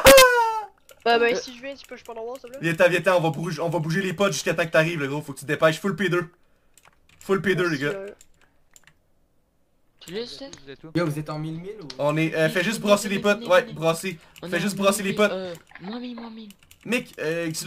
Bah, bah, euh. si je viens, tu peux, je prends le s'il te plaît. Viens, viens, viens, on va bouger, on va bouger les potes jusqu'à temps que t'arrives, le gros. Faut que tu te dépêches. Full P2. Full P2, les gars. Euh, Yo, vous êtes en 1000 1000 ou On est. Euh, fais juste brasser les potes. Ouais, brasser. Fais juste brasser les potes. Euh, mille, Mec, euh, Xilo,